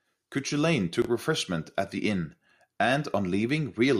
Cuchulainn took refreshment at the inn and on leaving realised